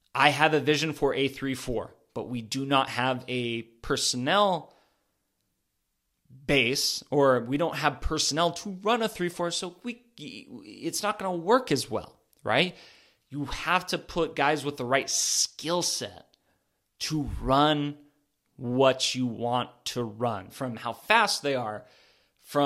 I have a vision for a 3 4, but we do not have a personnel base or we don't have personnel to run a 3 4, so we, it's not going to work as well, right? You have to put guys with the right skill set to run what you want to run from how fast they are,